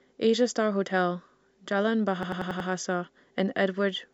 Asia STAR Hotel Jalan Bahasa and Edward